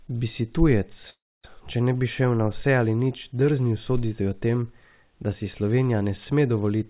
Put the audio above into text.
Bi si tujec, če ne bi šel na vse ali nič, drznil soditi o tem, da si Slovenija ne sme dovoliti,